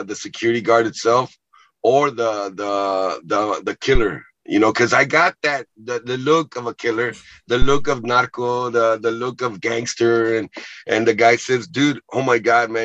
the security guard itself or the the the the killer you know, because I got that the, the look of a killer, the look of narco, the the look of gangster, and and the guy says, "Dude, oh my god, man,